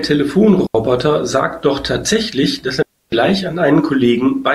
Telefonroboter sagt doch tatsächlich, dass er gleich an einen Kollegen